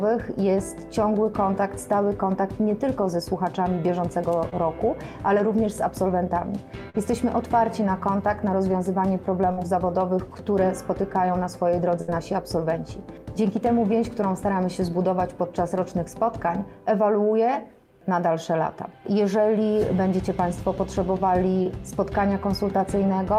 jest ciągły kontakt, stały kontakt nie tylko ze słuchaczami bieżącego roku, ale również z absolwentami. Jesteśmy otwarci na kontakt, na rozwiązywanie problemów zawodowych, które spotykają na swojej drodze nasi absolwenci. Dzięki temu więź, którą staramy się zbudować podczas rocznych spotkań, ewaluuje na dalsze lata. Jeżeli będziecie Państwo potrzebowali spotkania konsultacyjnego,